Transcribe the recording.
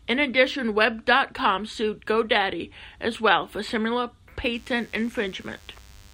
In addition, Web dot com sued Go Daddy as well for similar patent infringement.